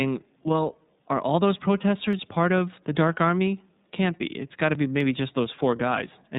saying, well, are all those protesters part of the Dark Army? Can't be. It's got to be maybe just those four guys. And